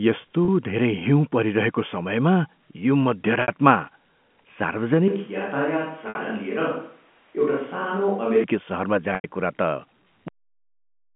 यस्तो धेरै हिउँ परिरहेको समयमा यो मध्यरातमा सार्वजनिक यातायात साधन लिएर एउटा सानो अमेरिकी सहरमा जाने कुरा त